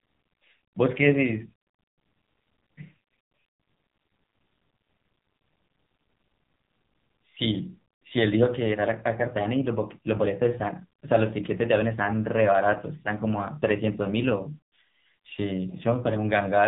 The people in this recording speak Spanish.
¿Vos qué decís? Sí. Si él dijo que era la- a Cartagena y los, bo- los boletos están, o sea, los tiquetes de avión están re baratos, están como a trescientos mil o Sí, eso me parece un gangazo.